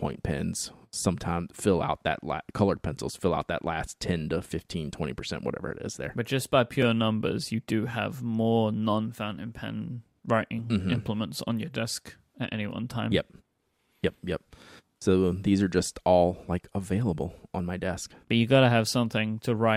pens. Sometimes fill out that la- colored pencils fill out that last 10 to 15 20% whatever it is there. But just by pure numbers, you do have more non-fountain pen writing mm-hmm. implements on your desk at any one time. Yep. Yep, yep. So these are just all like available on my desk. But you got to have something to write